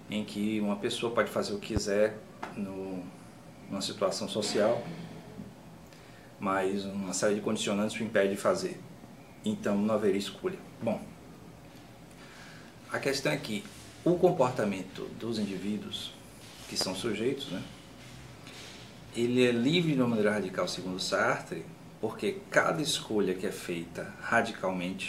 em que uma pessoa pode fazer o que quiser no, numa situação social, mas uma série de condicionantes o impede de fazer. Então não haveria escolha. Bom, a questão é que o comportamento dos indivíduos que são sujeitos, né, ele é livre de uma maneira radical, segundo Sartre, porque cada escolha que é feita radicalmente